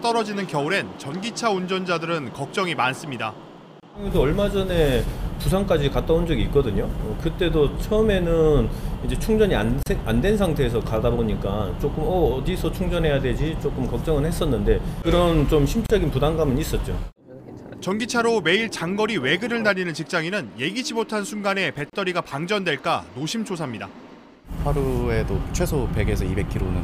떨어지는 겨울엔 전기차 운전자들은 걱정이 많습니다. 도 그 얼마 전에 부산까지 갔다 온 적이 있거든요. 그때도 처음에는 이제 충전이 안 된 상태에서 가다 보니까 조금 어, 어디서 충전해야 되지 조금 걱정은 했었는데 그런 좀 심적인 부담감은 있었죠. 전기차로 매일 장거리 외근을 다니는 직장인은 예기치 못한 순간에 배터리가 방전될까 노심초사입니다. 하루에도 최소 100에서 200km는